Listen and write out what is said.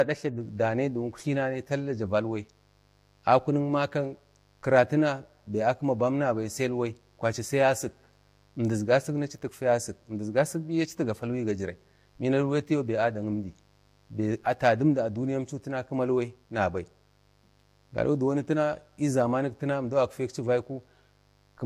daktla danai dik tlna ja valwa akunik makak karatina bai akima nabai sai ilwai sai asik əmdi izga asik ni titfe asik əmdi izga asik biyi tigafa ilwai ga firai bina ilwai atiyo adak əmdi bai tadi əmdi a duniyatku kuma jlwai nabai gado diwoni tina əzamani tina əmdu gakfai vaiku